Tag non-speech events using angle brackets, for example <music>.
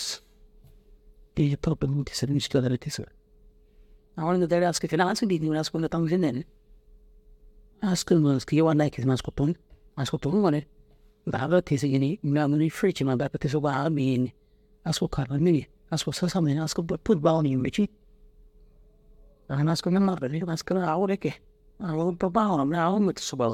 <unintelligible> mîškila danne tigisig aũ daare « filan aski dîi » ntigire askuu mire taŋoo sîri danni. Aski ŋoo aski wallayi kisiŋa askuu tun. Askuu tunuŋoore daree kisigini mire ogon furcima goni aga bii yen askuu karaniŋini askuu sasamni ini askuu bur pot baaŋoo ni himecii tan askuu nanardir askuu mire aũ rege agu bur baŋoo mere aũ tusuu bazuk